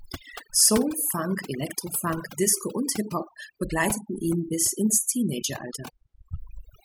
Soul, Funk, Electro Funk, Disco und Hip-Hop begleiteten ihn bis ins Teenager-Alter.